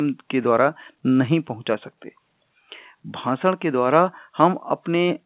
के द्वारा नहीं पहुंचा सकते भाषण के द्वारा हम अपने